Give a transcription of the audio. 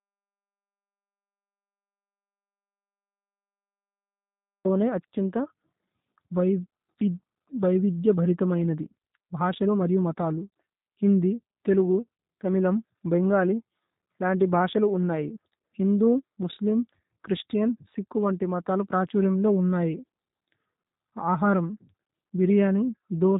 ലൂനയ്। അഛ്യുന്ഥ വൈവിദ്യ ഭരിതമയിനദി ഭ്ഹശ। ലൂ മരിയു മതലു, ഹിന്ദി, തേലുഗു, തമിലമ്। ബേന്ഗലി ലന്തി ഭശ ലൂ ഉന്നൈ ഹിന്ദു മുസ്ലിമ്। ഛ്രിസ്തിഅന് സിക്കു വന്തി മതലു പ്രഛുരേമ് ലൂ। ഉന്നൈ അഹരമ്, ബിരിയനി, ദോസ,